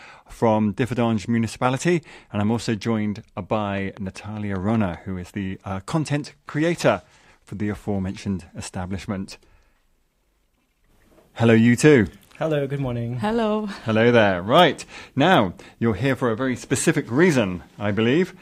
from Differdange Municipality, and I'm also joined by Natalia Wrona, who is the uh, content creator for the aforementioned establishment. Hello, you too. Hello, good morning. Hello. Hello there. Right. Now, you're here for a very specific reason, I believe.